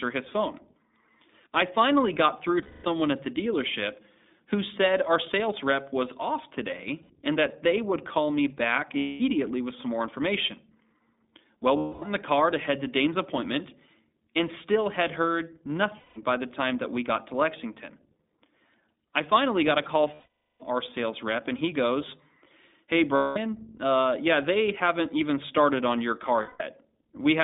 his phone. I finally got through someone at the dealership who said our sales rep was off today and that they would call me back immediately with some more information. Well, we in the car to head to Dane's appointment and still had heard nothing by the time that we got to Lexington. I finally got a call our sales rep, and he goes, Hey, Brian, uh, yeah, they haven't even started on your car yet. We